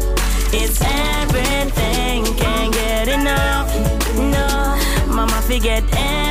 it's everything. Can't get enough, no. Mama forget